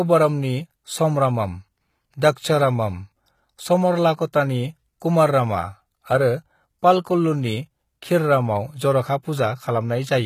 भीमावरमनि सोमरामम, द्रक्षरामम, समरलाकोटानि कुमाररामा आरो पालकोल्लूनि क्षीररामआव जर'खा पूजा खालामनाय जायो।"